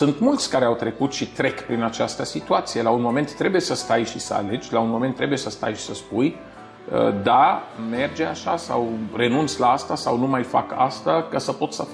sunt mulți care au trecut și trec prin această situație. La un moment trebuie să stai și să alegi, la un moment trebuie să stai și să spui, ă, da, merge așa sau renunț la asta sau nu mai fac asta ca să pot să